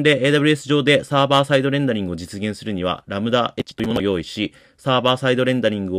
で AWS 上でサーバーサイドレンダリングを実現するには、ラムダエッジというものを用意し、サーバーサイドレンダリング